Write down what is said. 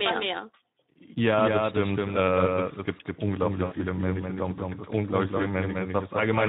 am Meer. Ja, das stimmt. Äh, es gibt unglaublich viele männliche Doms. Es gibt unglaublich viele männliche Subs. Allgemein